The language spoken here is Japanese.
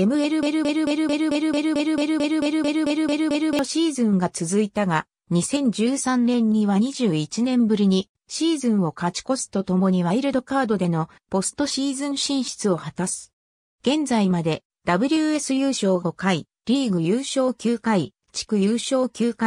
MLB のシーズンが続いたが、2013年には21年ぶりにシーズンを勝ち越すとともにワイルドカードでのポストシーズン進出を果たす。現在まで WS 優勝5回、リーグ優勝9回、地区優勝9